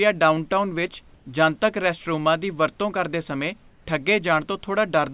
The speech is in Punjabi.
ਡਾਊਨਟਾਊਨ ਵਿੱਚ ਜਨਤਕ ਰੈਸਟਰੂਮਾਂ ਦੀ ਵਰਤੋਂ ਕਰਦੇ ਸਮੇਂ ਠੱਗੇ ਜਾਣ ਤੋਂ ਥੋੜ੍ਹਾ ਡਰਦਾ